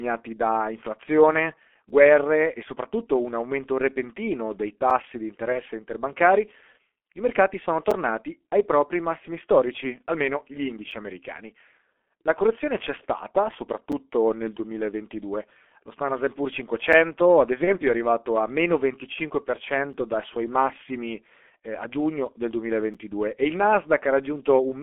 segnati da inflazione, guerre e soprattutto un aumento repentino dei tassi di interesse interbancari, i mercati sono tornati ai propri massimi storici, almeno gli indici americani. La correzione c'è stata, soprattutto nel 2022. Lo Standard Poor 500, ad esempio, è arrivato a meno 25% dai suoi massimi eh, a giugno del 2022 e il Nasdaq ha raggiunto un